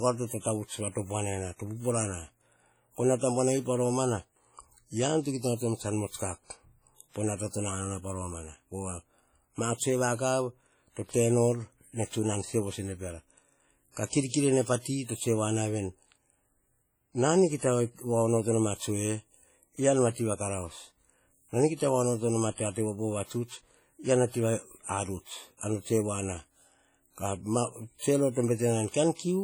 karo to tatavuts va topuanaena, to pupurana. Vei pa romana, ean to kita onoto nom tsan muts kak, po nata to nanao noma pa romana. Pova, ma tsoe vakav, to tenor ne tsunan sevosone piara. Ka kirkir pa ti to tsoe voana veni, nan kita va onoto nom a tsue, ean a ti va karaus, ean to kita vaonoto nom a tate po vavatuts, ean a ti va aruts. Tsoe rova to bete na, kan kiu